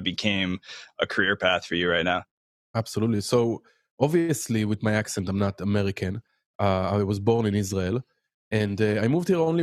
became a career path for you right now. Absolutely. So, obviously, with my accent, I'm not American. Uh, I was born in Israel and uh, I moved here only